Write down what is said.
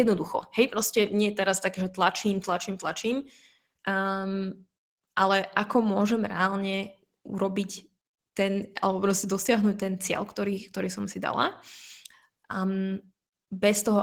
jednoducho. Hej, proste nie teraz také, že tlačím, tlačím, tlačím, um, ale ako môžem reálne urobiť ten, alebo proste dosiahnuť ten cieľ, ktorý, ktorý som si dala. Um, bez toho,